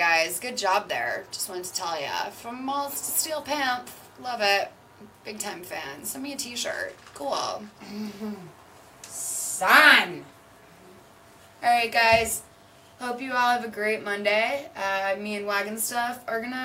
guys. Good job there. Just wanted to tell ya. From Molls to Steel Pamp. Love it. Big time fan. Send me a t-shirt. Cool. Son! Alright, guys. Hope you all have a great Monday. Uh, me and Wagon Stuff are